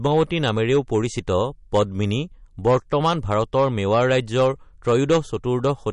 পদ্মাৱতী নামেৰেও পৰিচিত পদ্মণী বৰ্তমান ভাৰতৰ মেৱাৰ ৰাজ্যৰ ত্ৰয়োদশ-চতুৰ্দশ